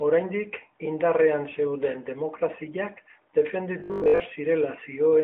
Oraindik indarrean zeuden demokraziak defenditu behar zirela zioen